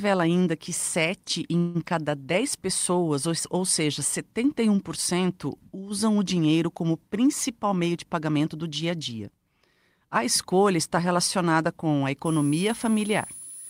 revela ainda que 7 em cada 10 pessoas, ou, seja, 71%, usam o dinheiro como principal meio de pagamento do dia a dia. A escolha está relacionada com a economia familiar.